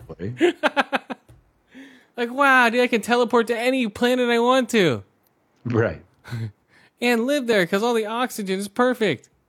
Probably. like wow, dude, I can teleport to any planet I want to. Right. and live there because all the oxygen is perfect.